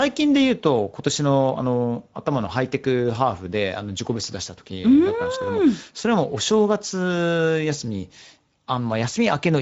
近で言うと今年のあの頭のハイテクハーフであの自己ベスト出した時だったんですけどもそれもお正月休みあんま休み明けの